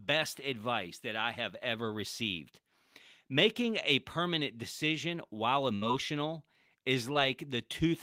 best advice that I have ever received. Making a permanent decision while emotional is like the